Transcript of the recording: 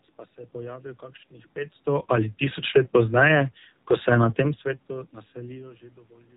pa se je pojavil kakšnih petsto ali tisoč let pozneje, ko se je na tem svetu naselilo že dovolj